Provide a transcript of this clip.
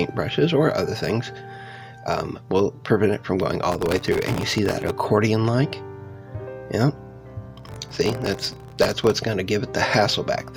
paintbrushes or other things. Um, will prevent it from going all the way through. And you see that accordion like? Yeah. See, that's that's what's going to give it the Hasselback